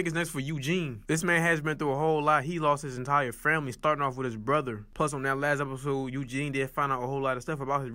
is next for Eugene? This man has been through a whole lot. He lost his entire family, starting off with his brother. Plus, on that last episode, Eugene did find out a whole lot of stuff about his